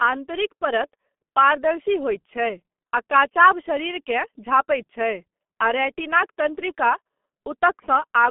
आन्तरिक परत पारदर्शी होइत छै आ काचाभ शरीरकेँ झाँपैत छै, आ रेटिनाक तन्त्रिका ऊतकसँ